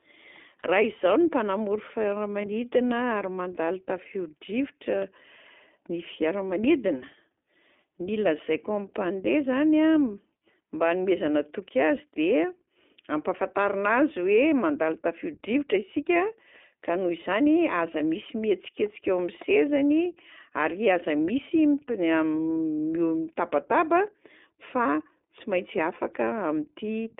Raha izaho no mpanamory fiaramanidina ary mandalo tafio-drivotra ny fiaramanidina, ny lazaiko am'mpandeha zany a mba hanomezana toky azy de ampahafantarina azy hoe: "Mandalo tafio-drivotra isika ka noho izany aza misy mihetsiketsika eo am'sezany ary aza misy mitabataba fa tsy maintsy afaka am'ty